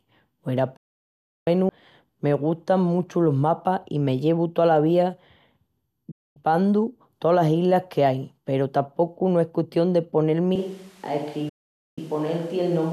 Hueraparti güenu, me gustan muchu los mapas i me llevu tola vida guipandu tolas islas que ain peru tapocu no es custión de ponel-mi a escrevil i ponel-ti el nombri